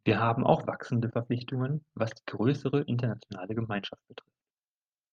Wir haben auch wachsende Verpflichtungen, was die größere internationale Gemeinschaft betrifft.